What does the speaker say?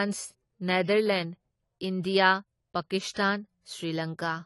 France, Netherlands, India, Pakistan, Sri Lanka.